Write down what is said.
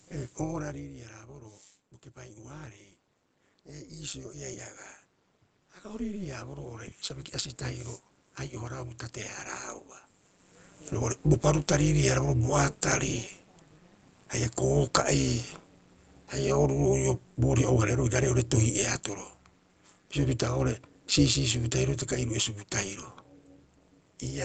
Oo'ore a riiriiharaaborobo kepai'uaarei, ee iisio'iai agaa, aga oriirii- haraaboroo oo'ore sa biki'asi tahiro ai'o- haraau tate- haaraauba. Bo paru ta riirii- haraaboro, bo atarii haia kooka'i haia oru'oo ii'oo a booriha ou- hareeroo oiraarei oo'ore to hi'eatoro, bisio pita oo'ore siisii subu tahiro hitaka iru'e subu tahiro. Ii'aa